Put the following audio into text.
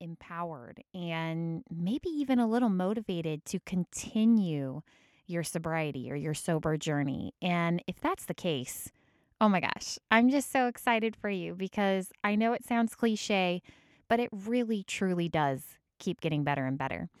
empowered and maybe even a little motivated to continue your sobriety or your sober journey. And if that's the case, Oh my gosh. I'm just so excited for you because I know it sounds cliche, but it really, truly does keep getting better and better.